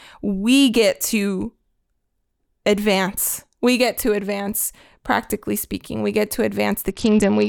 we get to advance. We get to advance practically speaking. We get to advance the kingdom. We